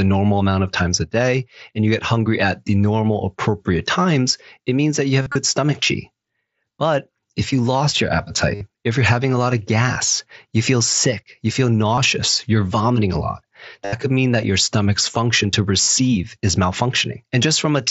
normal amount of times a day, and you get hungry at the normal appropriate times, it means that you have good stomach qi. But if you lost your appetite, if you're having a lot of gas, you feel sick, you feel nauseous, you're vomiting a lot. That could mean that your stomach's function to receive is malfunctioning. And just from a